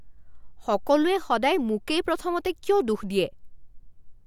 সকলোৱে সদায় মোকেই প্ৰথমতে কিয় দোষ দিয়ে?